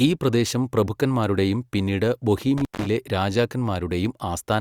ഈ പ്രദേശം പ്രഭുക്കന്മാരുടെയും പിന്നീട് ബൊഹീമിയയിലെ രാജാക്കന്മാരുടെയും ആസ്ഥാനമായി